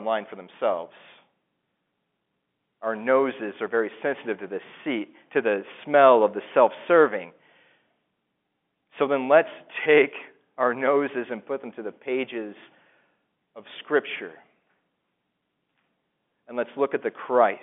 line for themselves. Our noses are very sensitive to the seat, to the smell of the self serving. So then let's take our noses and put them to the pages of Scripture and let's look at the Christ